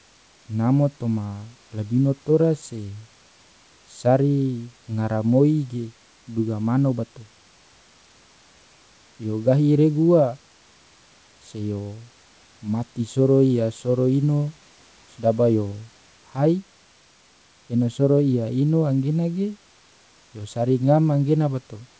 namo toma labino tora se sari ngaramoi ge duga mano bato, yo gahi regu ua se yo mati soro iya soro ino sedaba yo hai, ena soro iya ino angena ge yo sari ngam angena bato,